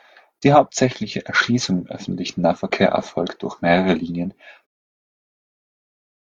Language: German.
Die hauptsächliche Erschließung im öffentlichen Nahverkehr erfolgt durch mehrere Linien des Konstanzer Stadtbusses.